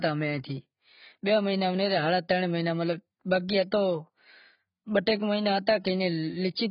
تھا بہ ٹے مہینا ہتا ہوے لچھی